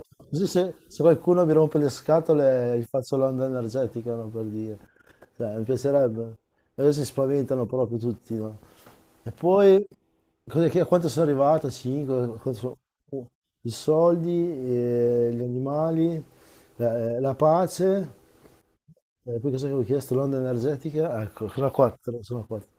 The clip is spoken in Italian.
così se, se qualcuno mi rompe le scatole gli faccio l'onda energetica, no, per dire, cioè, mi piacerebbe, e così si spaventano proprio tutti, no? E poi... Cos'è che- a quanto sono arrivato? 5? I soldi, eh, gli animali, la, eh, la pace, eh, poi cosa avevo chiesto? L'onda energetica, ecco, sono 4, sono quattro.